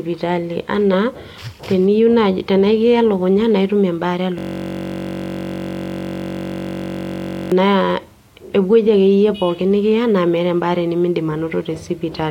sipitali anaa ,tenaa ekiya elukunya naa idim anototo ebaare ewueji akeyie nikiya, naa meeta ebaare nemidim anoto te sipitali.